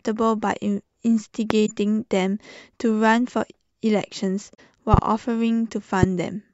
acceptable by in instigating them to run for elections while offering to fund them